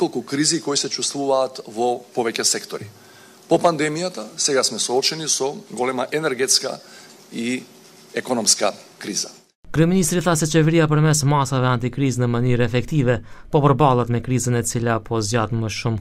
неколку кризи кои се чувствуваат во повеќе сектори. По пандемијата сега сме соочени со голема енергетска и ekonomska kriza. Kryeministri tha se qeveria përmes masave antikriz në mënyrë efektive, po përballet me krizën e cila po zgjat më shumë